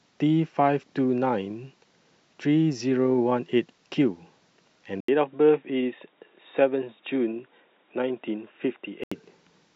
T five two nine three Zero one eight Q and Date of birth IS seventh June nineteen fifty eight